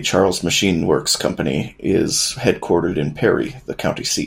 Charles Machine Works company, is headquartered in Perry, the county seat.